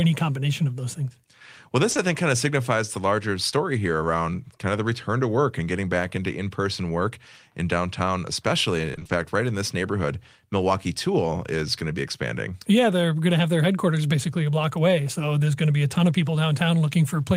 any combination of those things. Well, this I think kind of signifies the larger story here around kind of the return to work and getting back into in person work in downtown, especially. In fact, right in this neighborhood, Milwaukee Tool is going to be expanding. Yeah, they're going to have their headquarters basically a block away. So there's going to be a ton of people downtown looking for